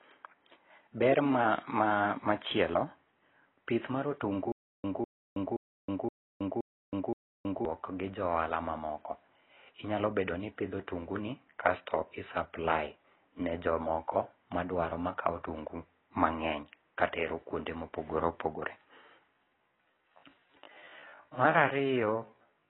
Ber machielo pith mar otungu tudruok gi jo ohala mamoko inyalo bedo ni ipitho otunguni kasto i supply ne jomoko madwaro makawo otungu mange'ny katero kuonde ma opogore opogore. Mar ariyo